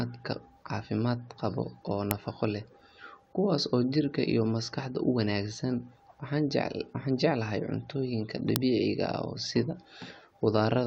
cafimaad qabo oo nafaqo leh, kuwaas oo jirka iyo maskaxda uwanagsan, waxaan jeclahay cuntooyinka dabiiciga ah sida qudarada,